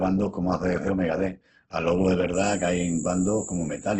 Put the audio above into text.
bandus comu ACDC o Megadeth. Alogu es verdá qu'ain bandus comu